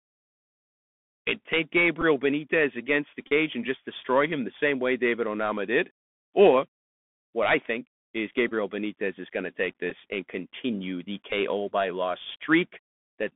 and take Gabriel Benitez against the cage and just destroy him the same way David Onama did, or what I think is Gabriel Benitez is going to take this and continue the KO by loss streak that